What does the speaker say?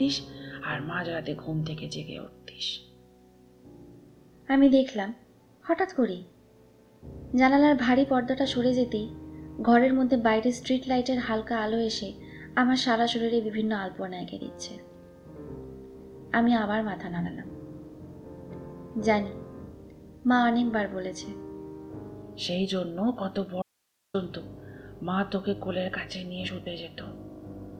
আর মাঝরাতে ঘুম থেকে জেগে উঠতিস আমি দেখলাম হঠাৎ করেই জানালার ভারী পর্দাটা সরে যেতেই ঘরের মধ্যে বাইরে স্ট্রিট লাইটের হালকা আলো এসে আমার সারা শরীরে বিভিন্ন আলপনা এঁকে দিচ্ছে আমি আবার মাথা নাড়ালাম জানি মা অনেকবার বলেছে সেই জন্য কত বড় পর্যন্ত মা তোকে কোলের কাছে নিয়ে শুতে যেত